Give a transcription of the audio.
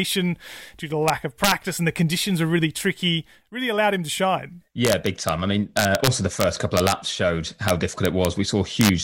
information due to the lack of practice and the conditions were really tricky really allowed him to shine. Yeah, big time. I mean, uh, also the first couple of laps showed how difficult it was. We saw huge